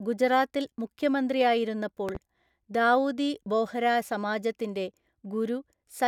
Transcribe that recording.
ഗുജറാത്തില്‍ മുഖ്യമന്ത്രിയായിരുന്നപ്പോള്‍ ദാഊദി ബോഹരാ സമാജത്തിന്‍റെ ഗുരു